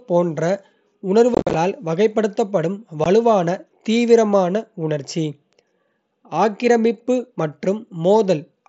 போன்ற உணர்வுகளால் வகைப்படுத்தப்படும் வலுவான, தீவிரமான உணர்ச்சி. ஆக்கிரமிப்பு மற்றும் மோதல்